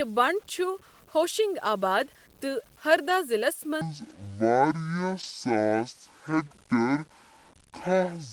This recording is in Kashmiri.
بنٛڈ چھُ ہوشنگ آباد تہٕ ہردا ضِلَس منٛز واریٛاہ ساس ہٮ۪کٹَر کَھہَہ